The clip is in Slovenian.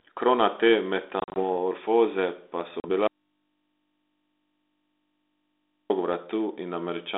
Krona te metamorfoze pa so bila okrog vratu in Američan.